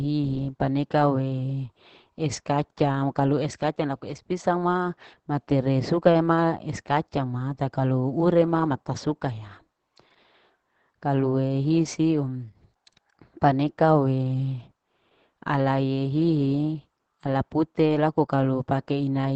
hihi paneka he laku es kacang laku es kacang es pisang ya ma matere suaka ya ma es kacang ya ma kalu ura ma mata suka ya kalue hisiu paneka aue ala hihi ala pute laku kalu pake inae